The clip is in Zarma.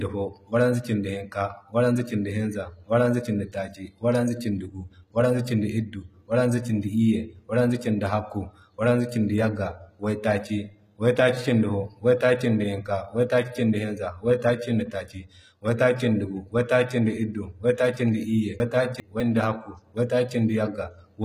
fo, waranka kinde hinka, waranka kinde hinza, waranka kinde taaki, waranka kinde guu, waranka kinde iddu, waranka kinde iiye, waranka kinde hakku, waranka kinde yagga, waranza. Waranza kinde fo, waranza kinde hinka, waranza kinde hinza, waranza kinde taaki, waranza kinde guu, waranza kinde iddu, waranza kinde iiye, waranza kinde hakku, waranza kinde yagga, waytaaki. Waytaaki kindi fo, waytaaki kindi hinka, waytaaki kindi hinza, waytaaki kindi taaki, waytaaki kindi guu, waytaaki kindi iddu, waytaaki kindi iiye, waytaaki kindi hakku, waytaaki kinde yagga,